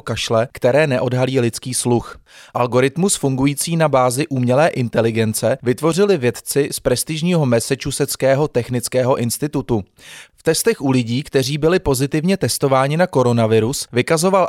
kašle, které neodhalí lidský sluch. Algoritmus fungující na bázi umělé inteligence vytvořili vědci z prestižního Massachusettského technického institutu. V testech u lidí, kteří byli pozitivně testováni na koronavirus, vykazoval